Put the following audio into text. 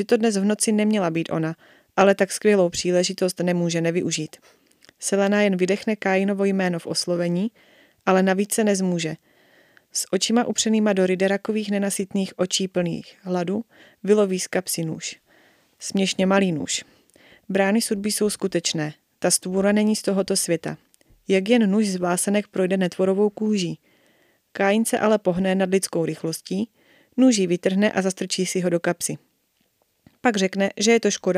to dnes v noci neměla být ona, ale tak skvělou příležitost nemůže nevyužít. Selena jen vydechne Kainovo jméno v oslovení, ale navíc se nezmůže. S očima upřenýma do ryderakových nenasytných očí plných hladu vyloví z kapsy nůž. Směšně malý nůž. Brány sudby jsou skutečné. Ta stvůra není z tohoto světa. Jak jen nůž z vásenek projde netvorovou kůží. Kain se ale pohne nad lidskou rychlostí Nůží vytrhne a zastrčí si ho do kapsy. Pak řekne, že je to škoda,